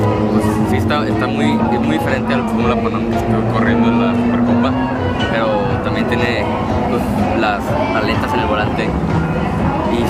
Pues sí, está, está muy, es muy diferente al Fórmula 1, que estoy corriendo en la Supercopa, pero también tiene pues, las paletas en el volante. Y